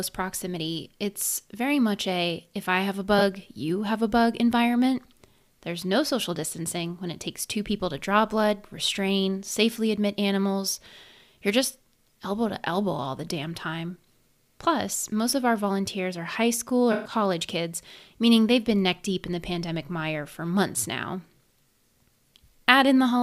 proximity. It's very much a if I have a bug, you have a bug environment. There's no social distancing when it takes two people to draw blood, restrain, safely admit animals. You're just elbow to elbow all the damn time. Plus, most of our volunteers are high school college kids, meaning they've been neck deep in the pandemic mire for months now. Add in the